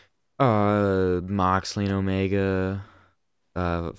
Uh Moxley and Omega uh